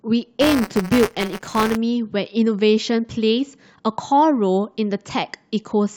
we aim to build an economy where innovation plays a core role in the tech